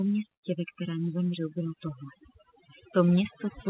městě, ve kterém zemřu, bylo tohle. To město